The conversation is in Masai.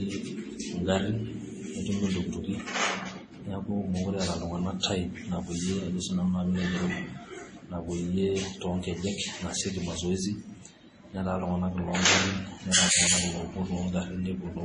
tokitin, egarrin, netumi iltukutuki, neaku meekure eeta iltung'anak time Napoli's ajo naa sinanu piilo ayiolou, napoyie too ng'ejek naasieki masoyesi netaa iltung'anak iloo garrin netaa sii iloopuo too garrin nepuo too